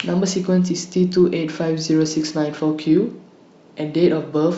Number sequence IS T two eight five Zero six nine four Q and Date of birth